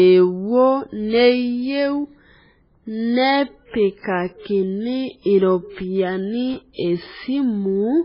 ewuo neyieu nepikakini ropiyani esimu